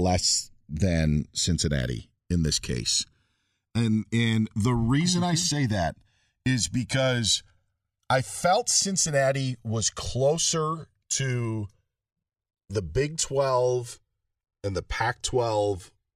less than Cincinnati in this case. And and the reason I say that is because I felt Cincinnati was closer to the Big 12 and the Pac 12